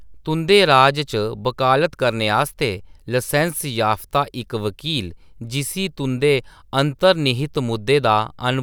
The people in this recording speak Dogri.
तुं’दे राज च बकालत करने आस्तै लसैंस्स याफ्ता इक वकील, जिस्सी तुं’दे अंतर्निहित मुद्दें दा